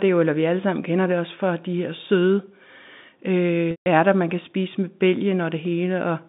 det jo, eller vi alle sammen kender det også for de her søde øh, ærter, man kan spise med bælgen og det hele. Og